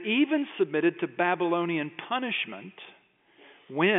even submitted to Babylonian punishment